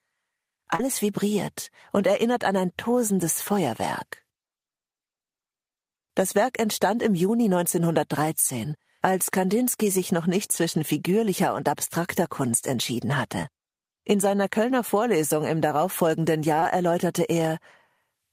alles vibriert und erinnert an ein tosendes Feuerwerk. Das Werk entstand im Juni 1913, als Kandinsky sich noch nicht zwischen figürlicher und abstrakter Kunst entschieden hatte. In seiner Kölner Vorlesung im darauffolgenden Jahr erläuterte er,